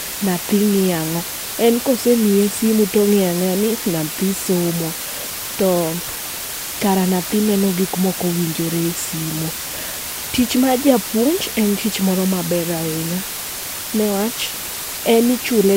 nyathi ng'iyo ang'o kosemiye simo to ongeyo angeya ni nyathi somo. Kara nyathi neno gik ma ok owinjore e simo .Tich mar japuonj en tich moro ma ber ainya ne wach en ichule